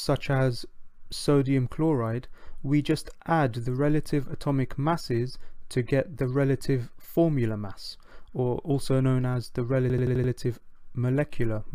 such as sodium chloride, we just add the relative atomic masses to get the relative formula mass, or also known as the relative molecular